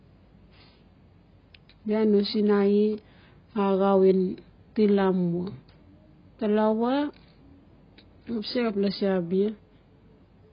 bia no sinaiie